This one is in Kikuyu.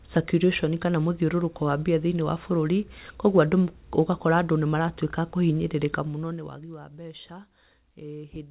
cakiuraconi kana mũthiũrũrũko wa mbia thĩinĩ wa bũrũri, ũguo andũ ũgakora andũ nĩmaratuĩka akũhinyĩrĩrĩka mũno nĩ wagi wa mbeca, hĩndĩ